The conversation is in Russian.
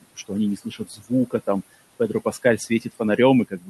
что они не слышат звука, там Педро Паскаль светит фонарем, и как